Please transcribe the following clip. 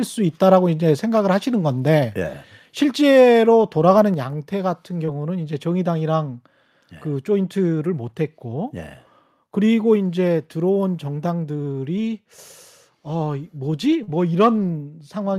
수 있다라고 이제 생각을 하시는 건데. 건데 예. 실제로 돌아가는 양태 같은 경우는 이제 정의당이랑 예. 그 조인트를 못했고 예. 그리고 이제 들어온 정당들이 어 뭐지 뭐 이런 상황이